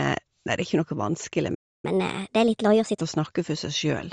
Nei, det er ikke noe vanskelig, men det er litt løye å sitte og snakke for seg sjøl.